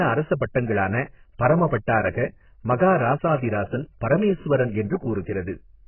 அரச பட்டங்களான பரம பட்டாரக மகாராசாதிராசன் பரமேசுவரன் என்று கூறுகிறது.